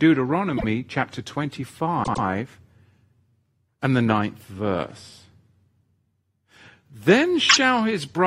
Deuteronomy chapter 25 and the ninth verse. Then shall his